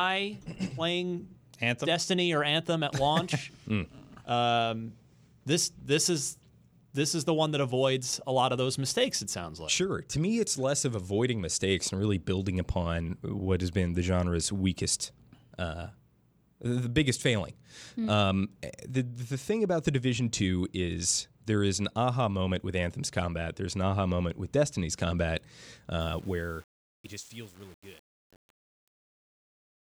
by playing Anthem? Destiny or Anthem at launch. mm. um, this this is this is the one that avoids a lot of those mistakes, it sounds like. Sure. To me, it's less of avoiding mistakes and really building upon what has been the genre's weakest, uh, the biggest failing. Mm. Um, the, the thing about The Division 2 is there is an aha moment with Anthem's combat, there's an aha moment with Destiny's combat uh, where it just feels really good. There's this visceral,